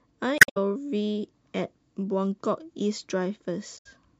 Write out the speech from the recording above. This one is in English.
I Lovey At Buangkok East Drive First